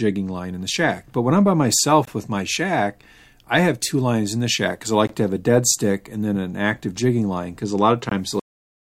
jigging line in the shack. But when I'm by myself with my shack, I have two lines in the shack because I like to have a dead stick and then an active jigging line because a lot of times they'll